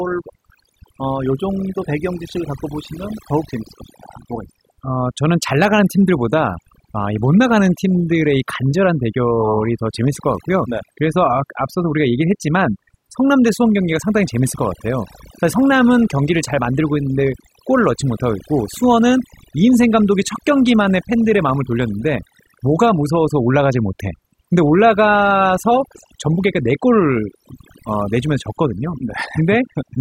어, 요 정도 배경 지식을 갖고 보시면 더욱 재밌을 것이다. 뭐가 있을까요? 어, 저는 잘 나가는 팀들보다 아, 이 못 나가는 팀들의 이 간절한 대결이 어. 더 재밌을 것 같고요. 네. 그래서 아, 앞서서 우리가 얘기를 했지만 성남대 수원 경기가 상당히 재밌을 것 같아요. 사실 성남은 경기를 잘 만들고 있는데 골을 넣지 못하고 있고 수원은 이인생 감독이 첫 경기만에 팬들의 마음을 돌렸는데 뭐가 무서워서 올라가지 못해. 근데 올라가서 전북에게 그러니까 네 골을 어, 내주면서 졌거든요. 네. 근데